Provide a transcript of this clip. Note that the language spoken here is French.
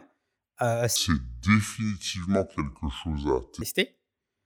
c'est définitivement quelque chose à tester.